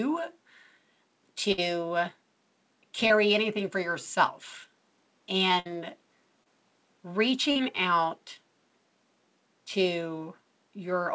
to carry anything for yourself. And reaching out to your